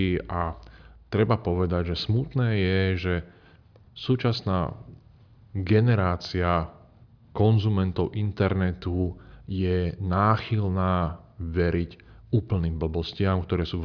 a treba povedať, že smutné je, že súčasná generácia konzumentov internetu je náchylná veriť úplným blbostiam, ktoré sú